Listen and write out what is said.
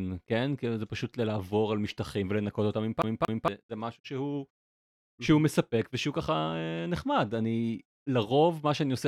כן? כאילו, זה פשוט לעבור על משטחים ולנקות אותם עם זה זה משהו שהוא שהוא מספק ושהוא ככה אה, נחמד. אני לרוב מה שאני עושה